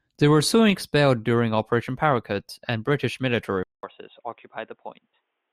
They were soon expelled during Operation Paraquet and British military forces occupied the point.